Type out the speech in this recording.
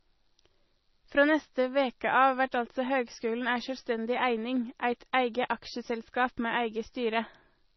Frå neste veke av vert altså høgskulen ei sjølvstendig eining, eit eige aksjeselskap med eige styre.